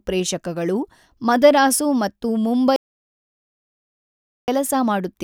ಪ್ರೇಷಕಗಳು ಮದರಾಸು ಮತ್ತು ಮುಂಬಯಿ ಕೆಲಸಮಾಡುತ್ತಿವೆ.